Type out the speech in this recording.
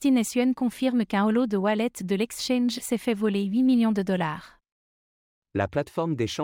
Suen confirme qu'un holo de wallet de l'exchange s'est fait voler 8 millions de dollars. La plateforme d'échange